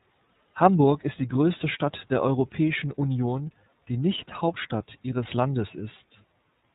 Hamburg ist die größte Stadt der Europäischen Union, die nicht Hauptstadt ihres Landes ist.